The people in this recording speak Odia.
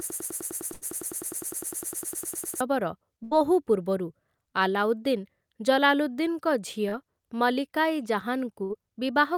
ବିପ୍ଳବର ବହୁ ପୂର୍ବରୁ ଆଲାଉଦ୍ଦିନ୍ ଜଲାଲୁଦ୍ଦିନ୍‌ଙ୍କ ଝିଅ ମଲ୍ଲିକା ଇ ଜାହାନ୍‌ଙ୍କୁ ବିବାହ